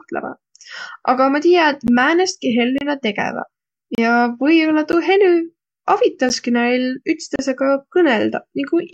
suhtlõvaq, aga ma tiiä, et määnestki hellü nä tegeväq. Ja või-ollaq tuu helü avitas näil ütstõõsõga kõnõldaq. Nigu